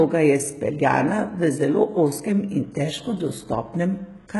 proga je speljana v zelo ozkem in težko dostopnem